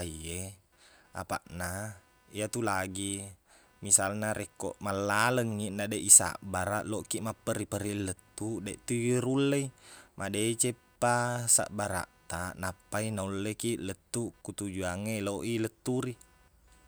e apaqna iyatu lagi misalna rekko mallalengngi nadeq isabbaraq eloqkiq mapperri-perri lettuqdeqto riyullei madeceppa sabbaraqtaq nappai nullekiq lettuq ko tujuangnge eloq iletturi